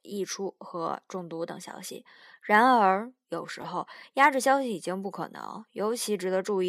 溢出和中毒等消息。然而，有时候压制消息已经不可能。尤其值得注意